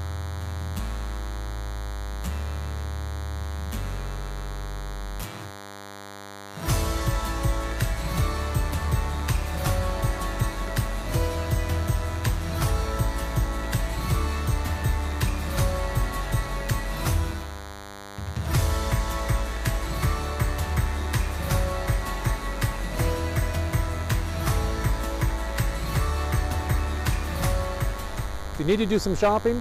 you need to do some shopping,